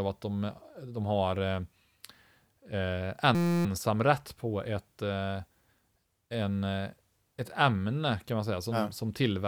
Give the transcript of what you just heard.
av att de, de har eh, eh ensamrätt på ett, eh, en, eh, ett ämne kan man säga som, ja. som